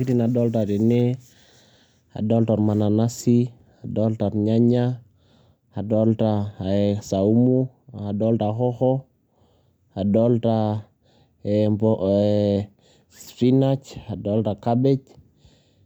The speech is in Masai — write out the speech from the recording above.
ntokitin nadoolta tene adolta ormananasi, nadooolta irnyanaya, nadoolta saumu, nadoolta hoho nadoolta ee spinach adoolta cabbage,